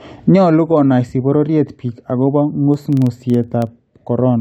Nnyolu konaaisi bororyet biik akopo ngusngusyet ap korona